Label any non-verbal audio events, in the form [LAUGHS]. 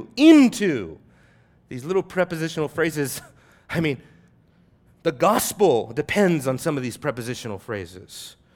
into. These little prepositional phrases, [LAUGHS] I mean, the gospel depends on some of these prepositional phrases.